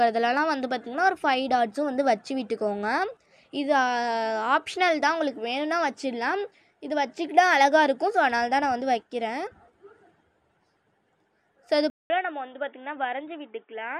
வரைஞ்சிருக்கிறதுலலாம் வந்து பார்த்திங்கன்னா ஒரு ஃபைவ் டாட்ஸும் வந்து வச்சு விட்டுக்கோங்க இது ஆப்ஷனல் தான் உங்களுக்கு வேணும்னா வச்சிடலாம் இது வச்சுக்கிட்டால் அழகாக இருக்கும் ஸோ அதனால தான் நான் வந்து வைக்கிறேன் ஸோ அது போல் நம்ம வந்து பார்த்திங்கன்னா வரைஞ்சி விட்டுக்கலாம்